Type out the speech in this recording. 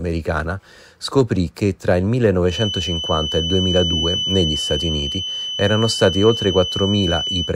Americana scoprì che tra il 1950 e il 2002 negli Stati Uniti erano stati oltre 4.000 i